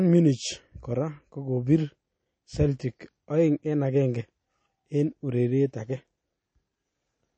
Munich kora kokorirl kokopir Celtic 2-1 en ureret age.